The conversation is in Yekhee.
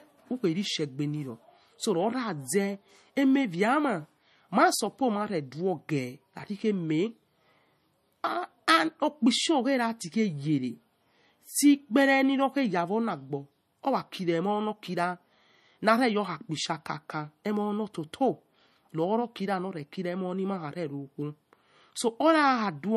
ughie oi shegbe liro, so loaize ehieyama mai suppiot mon rechinogeh. Khari kheune okpishai khemati-ghe yere olagbo owa kici emo nokira haihe yoikha kpisha kakah yemonototo inoro kira lokhau. Soom khaduah